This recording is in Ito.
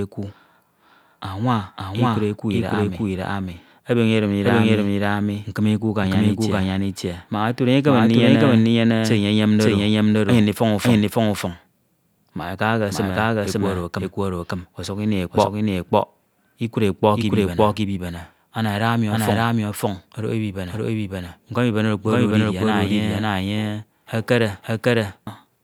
eku. Anwa ikud eku idahaemi ebene idem ndida. mi nkim eku k'anyan itie mak otudo enyek ekeme ndiyene se enye enyemde oro, eyem ndi fuñ fuñ mak aka ekesime eku oro ekim usuk ini ekpọk, ikud ekpọk ke ibibene ana eda mi ọfuñ odok ibibene. Nkọm ibibene oro okponioñ didie ana enye ekene.